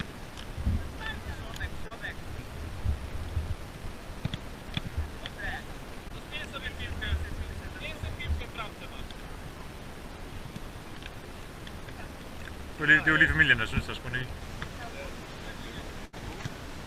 det jo lige familien, der synes, der sgu nye.